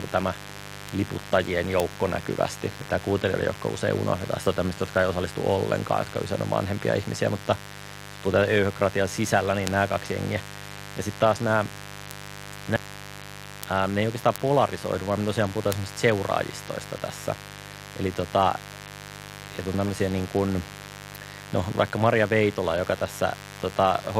kuin tämä liputtajien joukko näkyvästi. Tämä kuuntelijoiden joukko usein unohdetaan. Sitten on tämmöistä, jotka ei osallistu ollenkaan, jotka usein on vanhempia ihmisiä, mutta jos puhutaan öyhökratian sisällä, niin nämä kaksi jengiä. Ja sitten taas nämä, nämä – Ähm, ne ei oikeastaan polarisoidu, vaan me tosiaan puhutaan semmoisista seuraajistoista tässä. Eli tota, että tota on tämmöisiä niin kuin, no vaikka Maria Veitola, joka tässä tota,